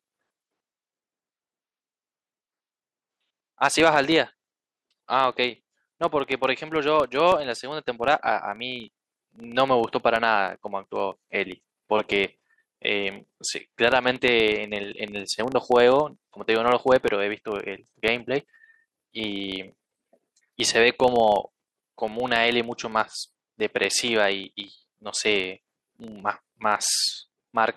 Ah, sí vas al día. Ah, ok. No, porque por ejemplo yo, yo en la segunda temporada a, a mí no me gustó para nada cómo actuó Ellie, porque eh, sí, claramente en el, en el segundo juego, como te digo, no lo jugué, pero he visto el gameplay y, y se ve como, como una Ellie mucho más depresiva y, y, no sé, más, más